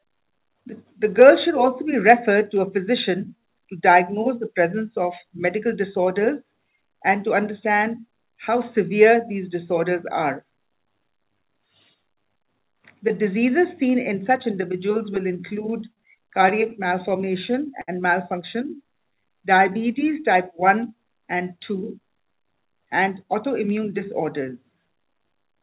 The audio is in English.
The girl should also be referred to a physician to diagnose the presence of medical disorders and to understand how severe these disorders are. The diseases seen in such individuals will include cardiac malformation and malfunction, diabetes type 1 and 2, and autoimmune disorders.